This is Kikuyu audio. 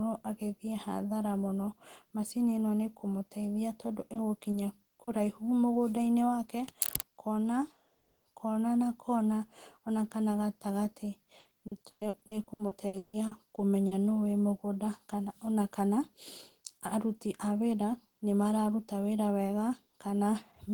agĩthiĩ hathara mũno. Macini ĩno nĩĩkũmũteithia agũkinya kũraihu mũgũndaiini wake. Kona na Kona ona kana gatagatĩ nĩ ĩkũmũteithia kũmenya nũ ũrĩ mũgũnda, ona kana aruti a wĩra, kana nĩ mararuta wĩra wega, kana